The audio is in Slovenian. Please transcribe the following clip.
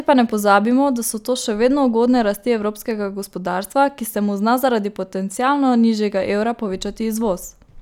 pa ne pozabimo, da so to še vedno ugodne rasti evropskega gospodarstva, ki se mu zna zaradi potencialno nižjega evra povečati izvoz.